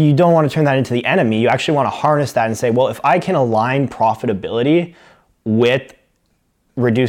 you don't want to turn that into the enemy. You actually want to harness that and say, well, if I can align profitability with reducing